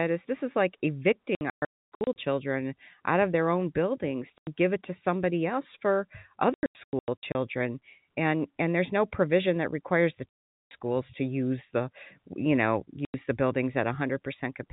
is this is like evicting our school children out of their own buildings to give it to somebody else for other school children. And, and there's no provision that requires the schools to use the you know use the buildings at 100%